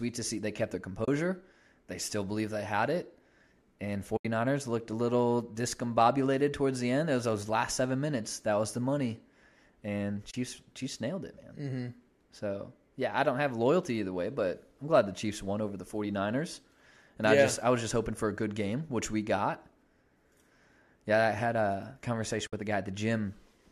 sweet to see they kept their composure. They still believe they had it. And 49ers looked a little discombobulated towards the end. It was those last seven minutes. That was the money and Chiefs Chiefs nailed it, man. Mm-hmm. So yeah, I don't have loyalty either way, but I'm glad the Chiefs won over the 49ers. And yeah. I just I was just hoping for a good game, which we got. Yeah, I had a conversation with a guy at the gym